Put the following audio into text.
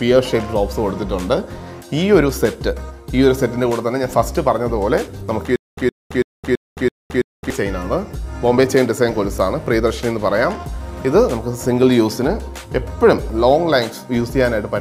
peer shape drops കൊടുത്തിട്ടുണ്ട് ഈ ഒരു സെറ്റ് ഈ ഒരു സെറ്റിൻ്റെ കൂടെ തന്നെ ഞാൻ ഫസ്റ്റ് പറഞ്ഞതുപോലെ നമുക്ക് ഈ ചെയിനാണ് ബോംബെ ചെയിൻ ഡിസൈൻ കൊലുസാണ് പ്രിയദർശിനി എന്ന് പറയാം ഇത് നമുക്ക് സിംഗിൾ യൂസിന് എപ്പോഴും ലോങ് ലൈൻസ് യൂസ് ചെയ്യാനായിട്ട്